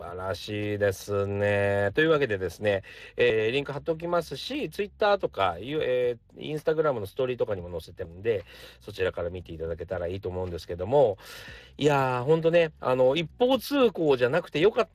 晴らしいですねというわけでですね、えー、リンク貼っておきますし Twitter とか、えー、インスタグラムのストーリーとかにも載せてんでそちらから見ていただけたらいいと思うんですけどもいやーほんとねあの一方通行じゃなくてよかっ